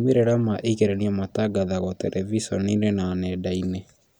Maumĩrĩra ma igeranio matangathagwo terebicheni-inĩ na nenda-inĩ